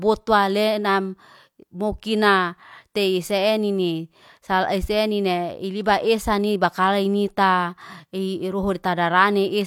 botuwa lenam mo kina tei se enini. Saal ese nine, iliba esa ni bakala nita, iruhurita darani